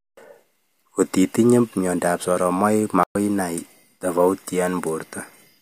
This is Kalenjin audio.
Koti itinyee myandap soromaik magoi inai tofauti eng borta